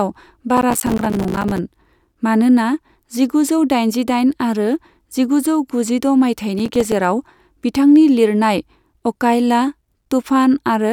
बारा सांग्रां नङामोन मानोना जिगुजौ दाइनजि दाइन आरो जिगुजौ गुजिद' मायथाइनि गेजेराव बिथांनि लिरनाय अकायला, तुफान आरो